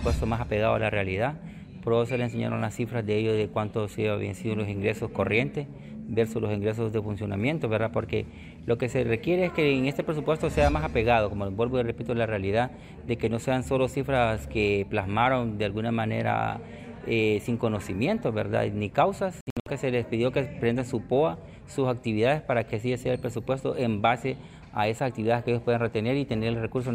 más apegado a la realidad por le enseñaron las cifras de ellos de cuántos habían sido los ingresos corrientes versus los ingresos de funcionamiento, ¿verdad? Porque lo que se requiere es que en este presupuesto sea más apegado, como vuelvo y repito, la realidad, de que no sean solo cifras que plasmaron de alguna manera eh, sin conocimiento, ¿verdad? Ni causas, sino que se les pidió que prendan su POA, sus actividades, para que así sea el presupuesto en base a esas actividades que ellos pueden retener y tener los recursos